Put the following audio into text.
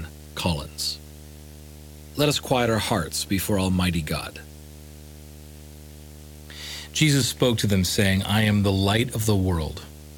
Collins. Let us quiet our hearts before Almighty God. Jesus spoke to them, saying, I am the light of the world.